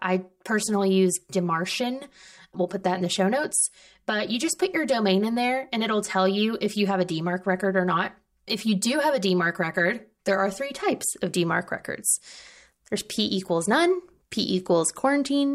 I personally use dmarcian. We'll put that in the show notes. But you just put your domain in there and it'll tell you if you have a DMARC record or not. If you do have a DMARC record, there are three types of DMARC records there's P equals none, P equals quarantine,